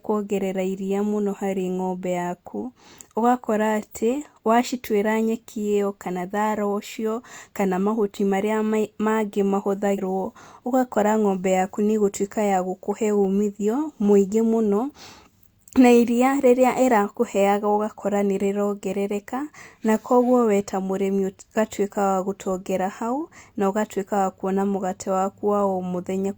kwongerera iria mũno harĩ ng'ombe yaku, ũgakora atĩ wacituĩra nyeki ĩyo na thara ũcio kana mahuti marĩa mangĩ mahũthagĩrwo ũgakora ng'ombe yaku nĩ ratuĩka ya gũkũhe umithio mũingĩ mũno na iria rĩrĩa ĩrakũheaga ũgakora nĩrĩrongereka na kwoguo we ta mũrĩmi ũgatuĩka wa gũtongera hau na ũgatuĩka wa kwona mũgate waku wa oro mũthenya